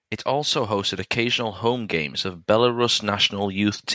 It also hosted occasional home games of Belarus national youth